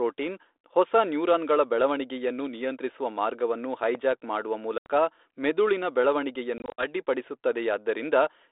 protein, ಹೊಸ ನ್ಯೂರಾನ್ಗಳ ಬೆಳವಣಿಗೆಯನ್ನು ನಿಯಂತ್ರಿಸುವ ಮಾರ್ಗವನ್ನು ಹೈಜಾಕ್ ಮಾಡುವ ಮೂಲಕ ಮೆದುಳಿನ ಬೆಳವಣಿಗೆಯನ್ನು ಅಡ್ಡಿಪಡಿಸುತ್ತದೆಯಾದ್ದರಿಂದ